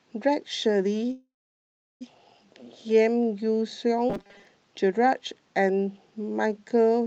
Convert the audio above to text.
Rex Shelley Giam Yean Song Gerald and Michael